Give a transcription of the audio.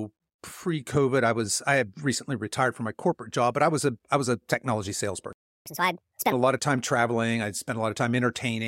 pre COVID, I was, I had recently retired from my corporate job, but I was a, I was a technology salesperson. So I spent a lot of time traveling. I spent a lot of time entertaining